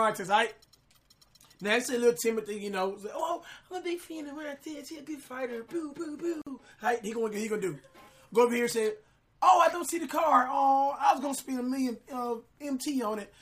Ron Right Now it's a little Timothy, you know. Like, oh, I'm a big fan of Ron He's a good fighter. Boo, boo, boo. Right? He gonna he gonna do. Go over here and say, oh, I don't see the car. Oh, I was going to spend a million uh, MT on it.